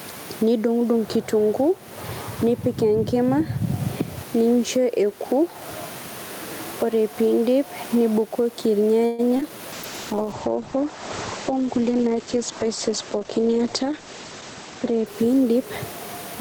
nidung'dung' inkitunguu, nipik enkima, nincho ekuu, ore piindip nibukoki ilnyanya ohoho, onkule naake spices pooki nieta, ore piindip